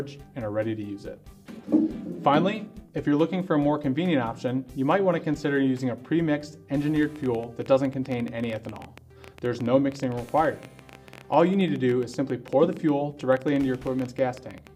and are ready to use it. Finally, if you're looking for a more convenient option, you might want to consider using a pre-mixed engineered fuel that doesn't contain any ethanol. There's no mixing required. All you need to do is simply pour the fuel directly into your equipment's gas tank.